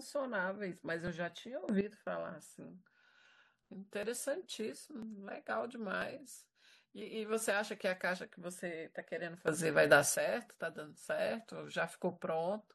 funcionava isso, mas eu já tinha ouvido falar assim. Interessantíssimo, legal demais. E, e você acha que a caixa que você está querendo fazer vai dar certo? Está dando certo? Já ficou pronto?